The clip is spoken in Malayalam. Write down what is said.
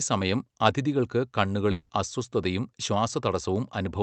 അതേസമയം, അതിഥികൾക്ക് കണ്ണുകളിൽ അസ്വസ്ഥതയും ശ്വാസതടസ്സവും